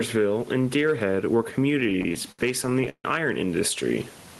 Stowersville and Deerhead were communities based on the iron industry.